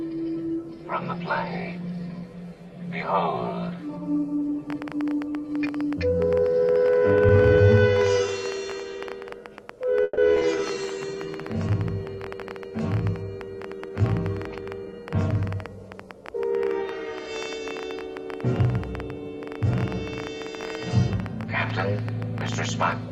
from the play. Behold. Captain, Mr. Spock.